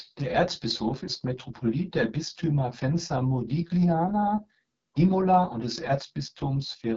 Der Erzbischof ist Metropolit der Bistümer Faenza-Modigliana, Imola und des Erzbistums